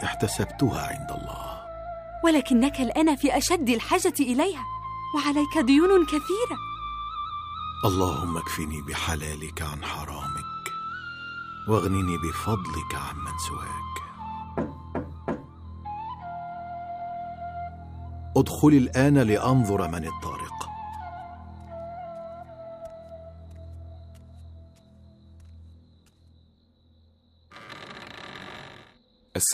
احتسبتها عند الله ولكنك الآن في أشد الحاجة إليها وعليك ديون كثيرة اللهم اكفني بحلالك عن حرامك واغنني بفضلك عمن سواك ادخلي الآن لأنظر من الطارق